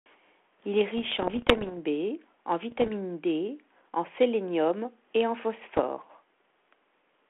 Il est riche en vitamine B, en vitamine D, en sélénium et en phosphore.